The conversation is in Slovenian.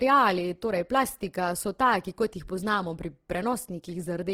Materiali, torej plastika, so taki, kot jih poznamo pri prenosnikih z